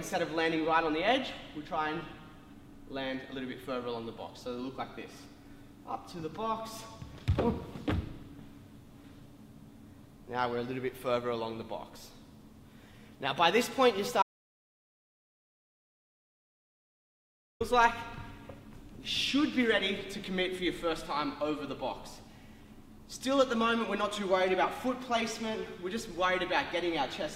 instead of landing right on the edge, we'll try and land a little bit further along the box. So they look like this up to the box. Now we're a little bit further along the box. Now by this point you're starting feels like. You should be ready to commit for your first time over the box. Still at the moment we're not too worried about foot placement, we're just worried about getting our chest